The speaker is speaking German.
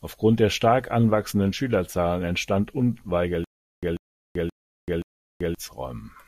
Auf Grund der stark anwachsenden Schülerzahlen entstand unweigerlich Unterrichtsräumen.